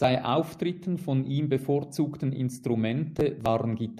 Seine bei Auftritten von ihm bevorzugten Instrumente waren